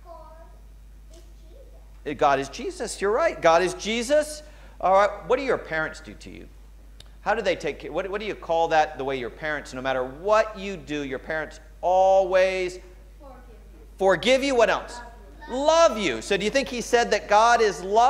God is Jesus. You're right. God is Jesus. All right. What do your parents do to you? how do they take care? What, what do you call that the way your parents, no matter what you do, your parents always forgive you. Forgive you. What else? Love you. love you. So do you think he said that God is love?